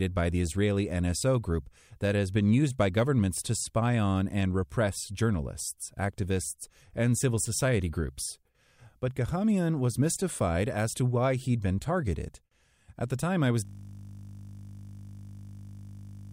by the Israeli NSO group that has been used by governments to spy on and repress journalists, activists, and civil society groups. But Geghamyan was mystified as to why he'd been targeted. At the time, I was